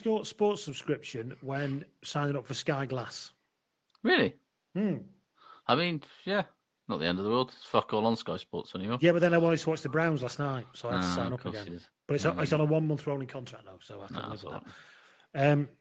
Sports subscription when signing up for Sky Glass. Really? Hmm. I mean, yeah, not the end of the world. It's fuck all on Sky Sports anymore. Yeah, but then I wanted to watch the Browns last night, so I had to ah, sign up again. But it's, yeah. a, it's on a one month rolling contract though, so I can't live with that. Right. Um,